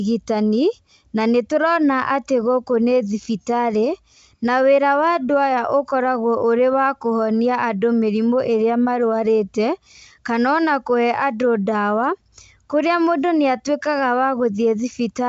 arigitani, na nĩ tũrona atĩ gũkũ nĩ thibitarĩ, na wĩra wa andũ aya ũkoragwo wĩ wa kũhonia andũ mĩrimũ ĩrĩa marwarĩte, kana ona kũhe andũ ndawa , kũrĩa mũndũ nĩ atuĩkaga wa gũthiĩ thibitarĩ,